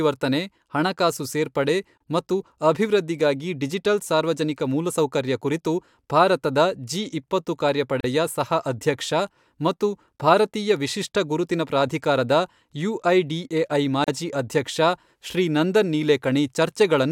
ಪರಿವರ್ತನೆ, ಹಣಕಾಸು ಸೇರ್ಪಡೆ ಮತ್ತು ಅಭಿವೃದ್ಧಿಗಾಗಿ ಡಿಜಿಟಲ್ ಸಾರ್ವಜನಿಕ ಮೂಲಸೌಕರ್ಯ ಕುರಿತು ಭಾರತದ ಜಿ ಇಪ್ಪತ್ತು ಕಾರ್ಯಪಡೆಯ ಸಹ ಅಧ್ಯಕ್ಷ ಮತ್ತು ಭಾರತೀಯ ವಿಶಿಷ್ಟ ಗುರುತಿನ ಪ್ರಾಧಿಕಾರದ ಯುಐಡಿಎಐ ಮಾಜಿ ಅಧ್ಯಕ್ಷ ಶ್ರೀ ನಂದನ್ ನೀಲೇಕಣಿ ಚರ್ಚೆಗಳನ್ನು